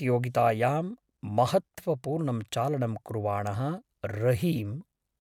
प्रतियोगितायां महत्त्वपूर्णं चालनं कुर्वाणः रहीम्